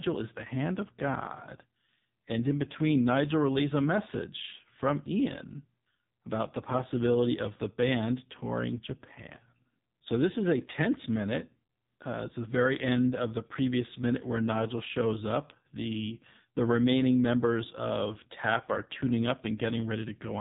is the hand of God. And in between, Nigel relays a message from Ian about the possibility of the band touring Japan. So this is a tense minute. Uh, it's the very end of the previous minute where Nigel shows up. The the remaining members of TAP are tuning up and getting ready to go